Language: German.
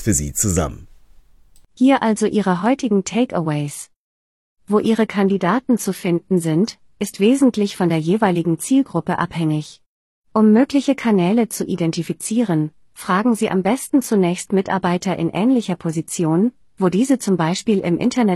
für Sie zusammen. Hier also Ihre heutigen Takeaways. Wo Ihre Kandidaten zu finden sind, ist wesentlich von der jeweiligen Zielgruppe abhängig. Um mögliche Kanäle zu identifizieren, fragen Sie am besten zunächst Mitarbeiter in ähnlicher Position, wo diese zum Beispiel im Internet